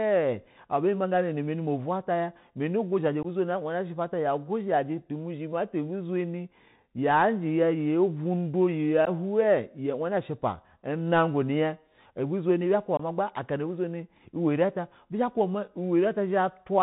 hɛw abu yɛmaga jɛ in numane movuu ata ya mani guzhajɛ abu zunɛ haw uwɛna shep ata ata abuzuni tu wana ushipa ata ya yanji ya ya vundo ya hnuɛ uwɛna shɛpa nagu hɛya abu zunɛ akana abu zunɛ uwɛrɛ ata bɛzho kuba ma uwɛrɛ ata zha atula